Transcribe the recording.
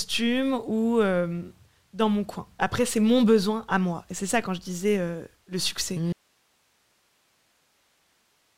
posthume ou euh, dans mon coin. Après, c'est mon besoin à moi. Et c'est ça quand je disais euh, le succès. Hmm.